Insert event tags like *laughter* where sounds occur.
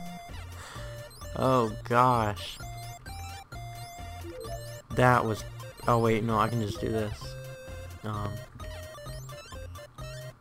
*laughs* oh gosh. That was Oh wait, no, I can just do this. Um.